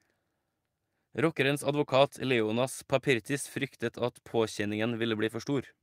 Rockerens advokat, Leonas Papirtis, fryktet at påkjenningen ville bli for stor.